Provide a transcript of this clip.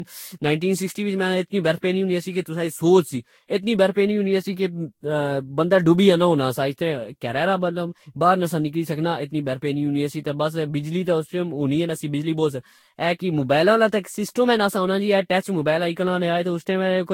نائنٹین سکسٹی وچ میں آکھنا اتنی برف پینی ہونی سی کہ تسا نی سوچ سی اتنی برف پینی ہونی سی ,کہ بندا ڈبی جانا ہونا سا .اکہ را بار نا سا نکلی سکنا اتنی برف پینی ہونی سی تہ بجلی تہ اس ٹئم ہونی اہہ سی بجلی بو زہ اہہ کی موبئلاں آلا سسٹم اہہ نا سا ہونا اے ٹچ موبئل اج کال نے آئے اس ٹئم کوئی